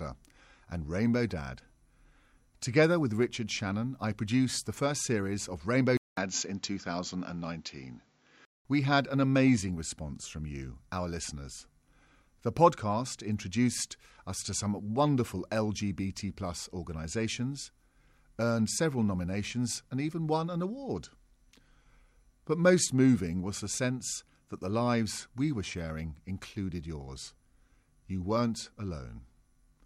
and Rainbow Dad. Together with Richard Shannon, I produced the first series of Rainbow Dads in 2019. We had an amazing response from you, our listeners. The podcast introduced us to some wonderful LGBT plus organisations, earned several nominations, and even won an award. But most moving was the sense that the lives we were sharing included yours. You weren't alone.